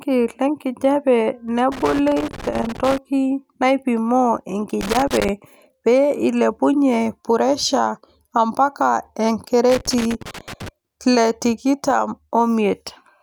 le nkijape nebuli te ntoki naipimoo enkijape pee eilepunye puresha ampaka orkereti le tikitam omiet.